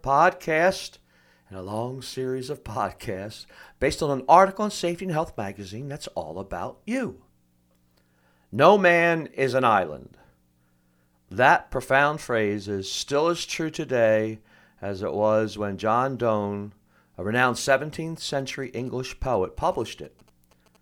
podcast and a long series of podcasts based on an article in Safety and Health magazine that's all about you. No man is an island. That profound phrase is still as true today as it was when John Donne, a renowned 17th century English poet, published it.